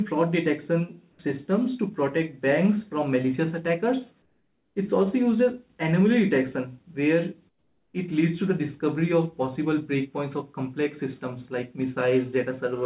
fraud detection systems to protect banks from malicious attackers. It's also used as anomaly detection where it leads to the discovery of possible breakpoints of complex systems like missiles, data servers,